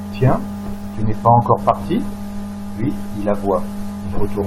Tiens ! tu n'es pas encore parti ! Puis, il avoua, il retournait